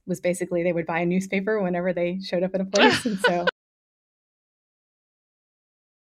Was basically they would buy a newspaper whenever they showed up at a place, and so